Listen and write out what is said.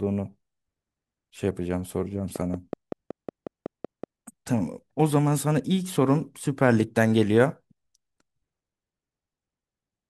olduğunu şey yapacağım, soracağım sana. Tamam. O zaman sana ilk sorum Süper Lig'den geliyor.